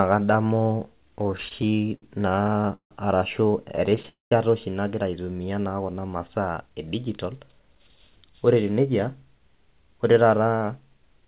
kadamu oshi naa arashu erishata oshi nakira aitumia naa kuna masaa edigitol. Wore etiu nejia, wore taata